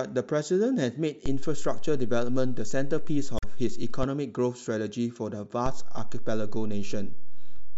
the president has made infrastructure development the centrepiece of his economic growth strategy for the vast archipelago nation